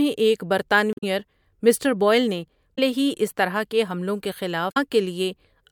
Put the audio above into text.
ایک برطانوی engineer mister Boyle نے پہلے ہی اس طرح کے حملوں کے خلاف کے لیے